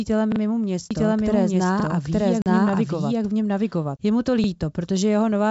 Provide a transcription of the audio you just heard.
přítelem je mu město, které zná a ví, jak v něm navigovat – je mu to líto, protože jeho nová